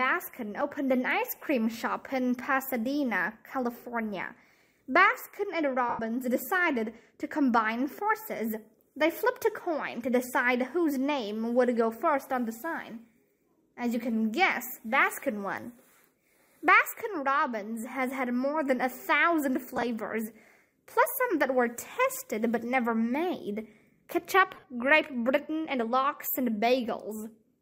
Baskin opened an ice cream shop in Pasadena, California. Baskin and Robbins decided to combine forces. They flipped a coin to decide whose name would go first on the sign. As you can guess, Baskin won. Baskin Robbins has had more than a thousand flavors, plus some that were tested but never made ketchup, grape Britain, and lox and bagels.